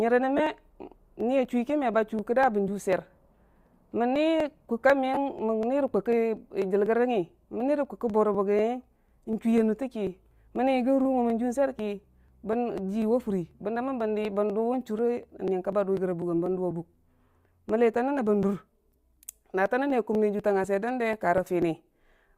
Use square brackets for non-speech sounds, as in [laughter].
nyərə nən me, nii ya chuwi ki me ba chu go bən juu sweir, mən nii kʊkamiyəm mən nii rə kʊkkə jəlgərəng ngi, mən nii rə kʊkkə, bʊgrə-bʊggiyəngi, n'chum a nʊttʊ ki, mənni yəgi yu mo mən juu sweir ki bən wa furi bən dəmən bən dii bən du wu chure nyənkə ba duwi gəre a buggi bən duwa bʊg, mənni tənnin nəbbən dur [noise] na tən nən ne kumni juu tangnga sweir dande korə Fini